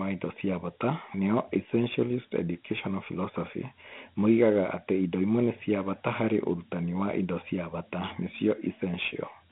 wa indo cia bata (Essentialist educational philosophy) moigaga atĩ indo imwe nĩ cia bata harĩ ũrutani wa indo cia bata (essential).